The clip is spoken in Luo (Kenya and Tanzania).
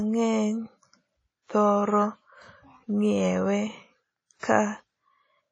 mang'eny thoro ng'iewe ka